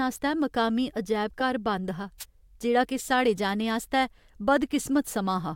आस्तै मकामी अजैब घर बंद हा, जेह्ड़ा के साढ़े जाने आस्तै बदकिस्मत समां हा।